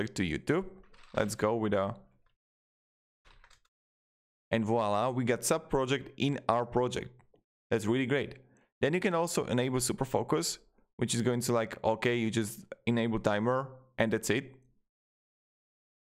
to YouTube. Let's go with a... And voila, we got sub project in our project. That's really great. Then you can also enable super focus, which is going to like, okay, you just enable timer and that's it.